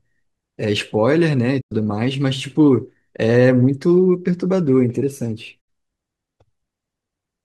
é spoiler, né, e tudo mais, mas, tipo, é muito perturbador, interessante.